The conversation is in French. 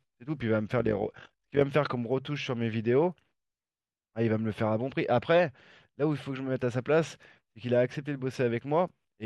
C'est tout. Puis il va me faire les re- ce qu'il va me faire comme retouche sur mes vidéos. ah, il va me le faire à bon prix. Après, là où il faut que je me mette à sa place, c'est qu'il a accepté de bosser avec moi